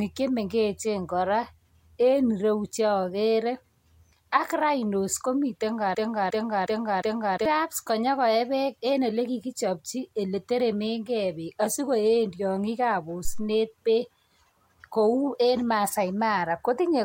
che mengechen kora eng ireu che agere ak rhinos komiten kora, giraffe nyo koe beek eng ole kikechopchi ole telelengei beek asi koei tiongikab osinet beek kou eng maasai mara kotinye